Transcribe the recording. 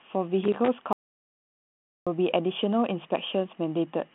for vehicles caught will be additional inspections mandated